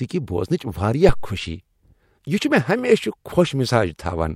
بوزنٕچ واریاہ خوشی۔ یہ چھ مےٚ ہمیشہٕ خوش مزاج تھاوان۔